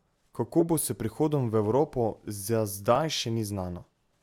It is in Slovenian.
Kako bo s prihodom v Evropo, za zdaj še ni znano.